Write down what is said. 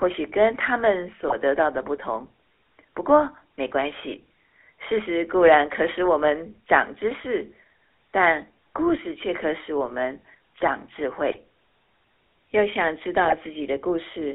或许跟他们所得到的不同。不过没关系，事实固然可使我们长知识，但……故事却可使我们长智慧。要想知道自己的故事，